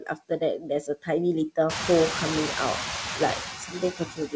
after that there's a tiny little hole coming out like something protruding